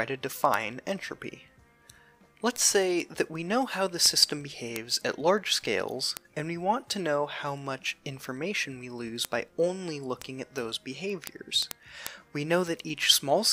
to define entropy. Let's say that we know how the system behaves at large scales and we want to know how much information we lose by only looking at those behaviors. We know that each small-scale